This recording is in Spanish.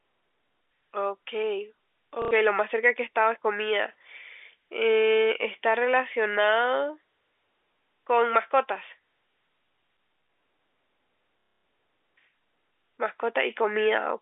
Ok, ok, lo más cerca que estaba es comida. Eh, está relacionado con mascotas. Mascota y comida, ok.